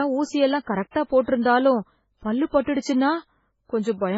ஊசி எல்லாம் கரெக்டா போட்டு இருந்தாலும் பல்லு பட்டுச்சுன்னா கொஞ்சம்